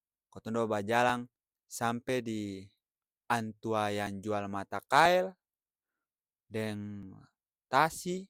Kotong dua bajalang sampe di antua yang jual mata kael, deng tasi,